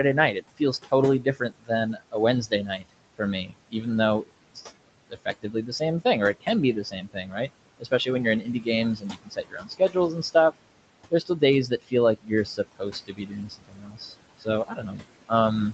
night. It feels totally different than a Wednesday night for me, even though it's effectively the same thing, or it can be the same thing, right? Especially when you're in indie games and you can set your own schedules and stuff. There's still days that feel like you're supposed to be doing something else. So I don't know. Um,